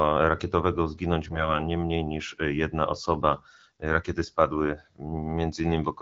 rakietowego zginąć miała nie mniej niż jedna osoba. Rakiety spadły m.in. w